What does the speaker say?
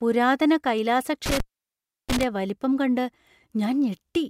പുരാതന കൈലാസ വലിപ്പം കണ്ട് ഞാൻ ഞെട്ടി.